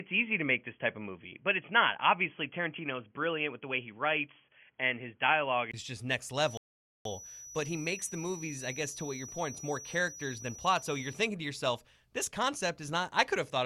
it's easy to make this type of movie, but it's not. Obviously, Tarantino is brilliant with the way he writes and his dialogue is just next level. But he makes the movies, I guess, to what your point, it's more characters than plot. So you're thinking to yourself, this concept is not. I could have thought